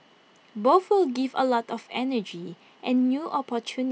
both will give A lot of energy and new opportunity